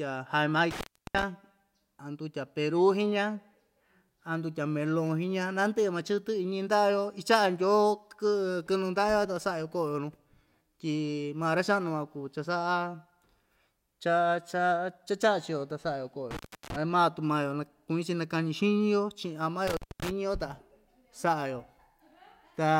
ndutya jamaica chiña a ndutya peru hiña a ndutya melon hiña nandɨ'ɨ‑ma chɨtɨ iñi'i nda'a‑yo icha'a ndyoo kɨ'ɨ kɨ'ɨ nunda'a‑yo ta sa'a‑yo ko'o‑yo nuu tyi maa ra‑cha'nu van kuu cha‑sa'a cha cha cha‑cha'a chio ta sa'a‑yo ko'o‑yo mañi maa tuu maa‑yo na kuñi‑chi nakañi xiñi‑yo chi'in ama‑yo xiñi‑yo ta sa'a‑yo ta